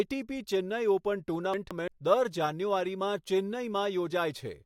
ATP Chennai open tournament દર જાન્યુઆરીમાં ચેન્નાઈમાં યોજાય છે.